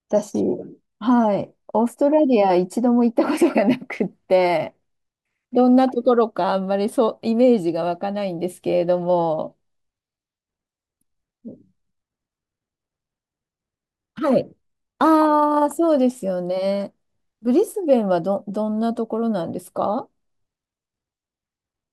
私、はい、オーストラリア一度も行ったことがなくって、どんなところかあんまりそう、イメージが湧かないんですけれども。はい。ああ、そうですよね。ブリスベンはど、どんなところなんですか